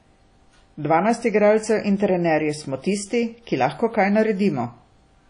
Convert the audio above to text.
Dvanajst igralcev in trenerji smo tisti, ki lahko kaj naredimo.